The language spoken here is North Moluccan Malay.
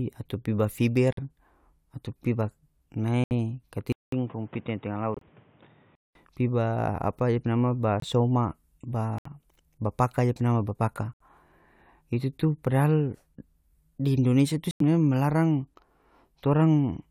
atau pi ba fiber atau pi ba fonae katinting kong pigi tenga-tenga laut pi ba apa dep nama ba soma ba paka dep nama ba paka itu tu padahal di indonesia tu sebenarnya melarang torang